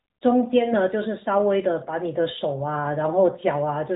中间呢就是稍微的把你的手啊，然后脚啊，就